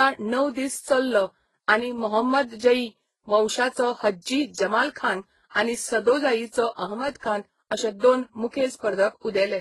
णव दीस चललो आनी मोहम्मदजई वंशाचो हज्जी जमालखान आनी सदोजाईचो अहमदखान अशे दोन मुखेल स्पर्धक उदेले.